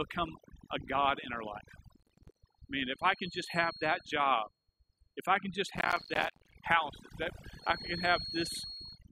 become a God in our life? Man, if I can just have that job, if I can just have that house, if that, I can have this,